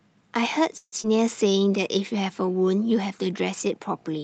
I heard seniors saying that if you have A wound you have to dress IT properly